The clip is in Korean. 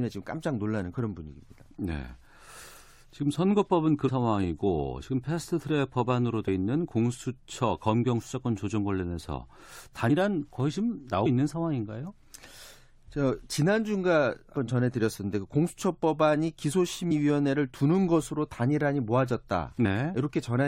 지금 깜짝 놀라는 그런 분위기입니다. 네. 지금 선거법은 그런 상황이고 지금 패스트트랙 법안으로 되어 있는 공수처 검경 수사권 조정 관련해서 단일한 거의 지금 나오고 있는 상황인가요? 저 지난주인가 한번 전해드렸었는데 그 공수처 법안이 기소심의위원회를 두는 것으로 단일안이 모아졌다. 네. 이렇게